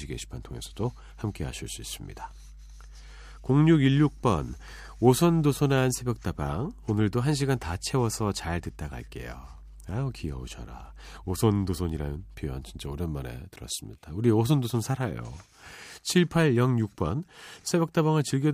게시판 통해서도 함께하실 수 있습니다. 0616번, 오선도선한 새벽다방, 오늘도 1시간 다 채워서 잘 듣다 갈게요. 아우 귀여우셔라. 오손도손이라는 표현 진짜 오랜만에 들었습니다. 우리 오손도손 살아요. 7806번 새벽다방을 즐겨